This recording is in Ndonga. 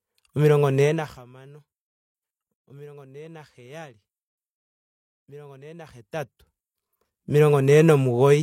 omilongo ne nahamano. omilongo ne naheyali. omilongo nena hetatu. omilongo ne nomugoyi.